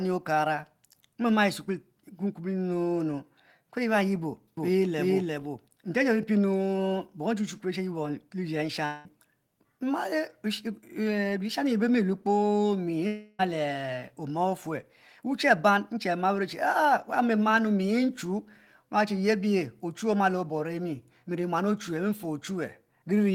Nyi okarar ma ma esukue nkuo kuom nunu kibe yiba yiba elebo nten ache pipie nu beyi ba yibo li nshani, male bemi lue kpoo mal oma ofue wuche ban be rue ahh wab bemale mi nchu nue chi yebi lu ochuwue omalo bore mi miniri muan ochuwue ni mfe ichuwue ai